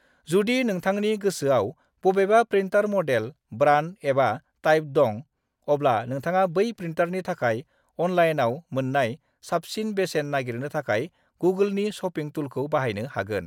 जुदि नोंथांनि गोसोयाव बबेबा प्रिन्टार मडेल, ब्रान्ड एबा टाइप दं, अब्ला नोंथाङा बै प्रिन्टारनि थाखाय अनलाइनआव मोन्नाय साबसिन बेसेन नागिरनो थाखाय गुगोलनि शपिं टुलखौ बाहायनो हागोन।